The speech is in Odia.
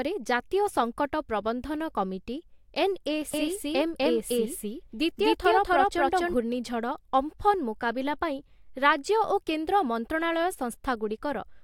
ଜାତୀୟ ସଙ୍କଟ ପ୍ରବନ୍ଧନ କମିଟି 'ଏନ୍‌.ଏ.ସି.ଏମ୍.ଏ.ସି ' ଦ୍ୱିତୀୟ ଥର ପ୍ରଚଣ୍ଡ ଘୂର୍ଣ୍ଣିଝଡ଼ 'ଅମ୍ଫନ' ମୁକାବିଲା ପାଇଁ ରାଜ୍ୟ ଓ କେନ୍ଦ୍ର ମନ୍ତ୍ରଣାଳୟ ସଂସ୍ଥାଗୁଡ଼ିକର